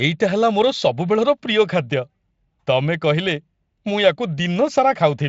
ଏଇଟା ହେଲା ମୋର ସବୁବେଳର ପ୍ରିୟ ଖାଦ୍ୟ, ତମେ କହିଲେ, ମୁଁ ୟାକୁ ଦିନ ସାରା ଖାଉଥିବି